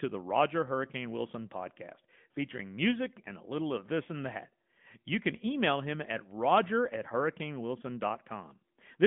to the Roger Hurricane Wilson podcast, featuring music and a little of this and that. You can email him at roger at hurricanewilson.com. This